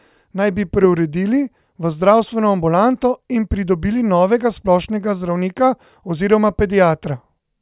naj bi preuredili v zdravstveno ambulanto in pridobili novega splošnega zdravnika oziroma pediatra.